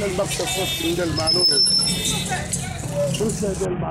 البخت الصوت عند المعلوم كل شيء دول البخت